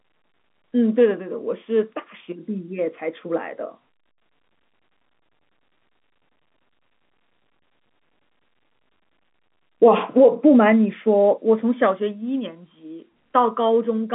嗯，对的，对的，我是大学毕业才出来的。哇，我不瞒你说，我从小学一年级到高中